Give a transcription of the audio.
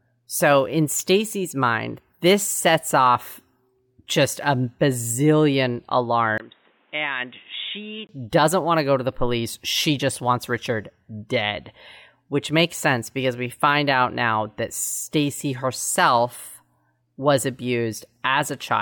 So in Stacey's mind, this sets off just a bazillion alarms and she doesn't want to go to the police. She just wants Richard dead, which makes sense because we find out now that Stacey herself was abused as a